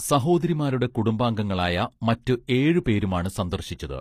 സഹോദരിമാരുടെ കുടുംബാംഗങ്ങളായ മറ്റു ഏഴു പേരുമാണ് സന്ദർശിച്ചത്